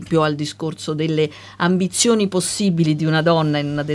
al discorso delle ambizioni possibili di una donna in una